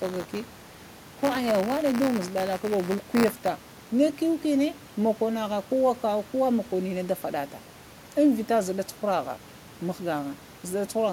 dagakə, daghalhana, kuh əe wanə da wumac zaɗala kagalo go ka kufta ŋ kuyəkənə, mokona ghva koə kanən mokoninə da faɗata ŋ vita zəɗa civuhuraha mghgaha zəɗa